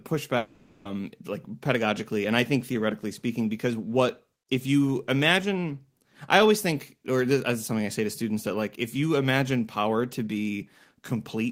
pushback, um, like pedagogically, and I think theoretically speaking, because what if you imagine, I always think, or this, this is something I say to students that like if you imagine power to be complete